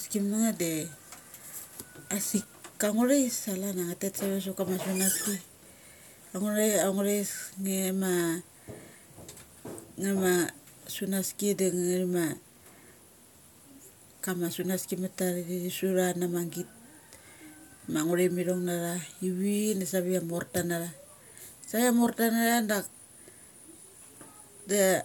ki mangeth de asik kangu thais sa calana ngatat save sa ma ka sunaski. Da angu thai, ang ngu thais ngi ma nga ma sunaski da ngama, ma kama sunaski mat ta thi su tha namagit ma ngu thaimithong nathaivi masa ve ia morta natha. Sai ia morta natha dak da